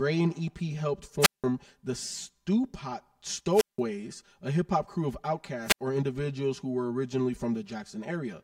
Gray and EP helped form the Stewpot Stowaways, a hip hop crew of outcasts or individuals who were originally from the Jackson area.